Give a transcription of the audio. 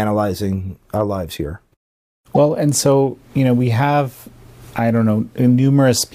analyzing our lives here. Well, and so you know we have. I don't know, numerous